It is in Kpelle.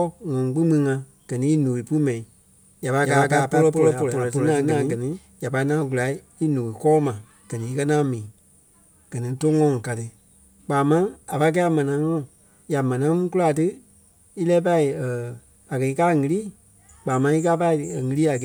ŋɔi kpîŋ kpîŋ ŋa gɛ ni í luri pu mɛi. Ya pai gáa a pâi polɔɔ polɔɔ a polɔɔ ti naa gɛ ni ya pâi ŋaŋ kula í luri kɔɔ ma gɛ ni íkɛ ŋaŋ mii. Gɛ ni tou mɔ ka ti. Kpaa máŋ a pai kɛ̂i a manaa ŋɔnɔ ya manaa kula ti ílɛɛ pai a kɛ̀ í káa ɣili kpaa máŋ íkaa pai ɣili a